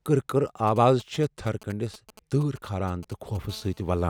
كٕر كٕر آواز چھےٚ تھٕر كنڈِس تٲر كھاران تہٕ خوف سۭتۍ ولان